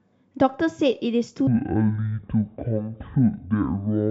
doctor said it is too early to conclude that raw